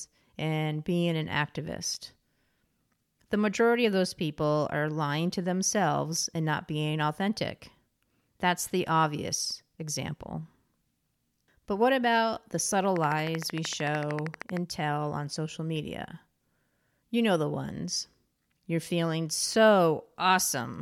and being an activist the majority of those people are lying to themselves and not being authentic. That's the obvious example. But what about the subtle lies we show and tell on social media? You know the ones. You're feeling so awesome!